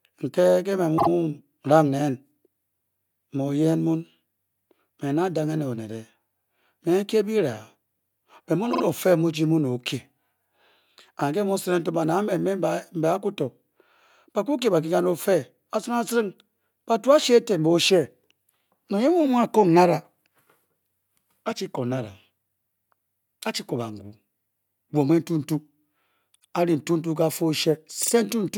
nke ke mu n-raa ng me oyen min me nda-dange ne onet Me nnkye byi-raa me mu ne ofe mu eji mu ndakye onet and ke mu n-set ng banet ambe mbe áku to baka kye bakinkan ofe, acirinaaring batu ashi eten. Nang yee mu amu a-koo ng nara dachi Koo nara dachi Koo bangwa bwom kè ntuntu a-ri ntuntu ke kafa oshe set ntuntu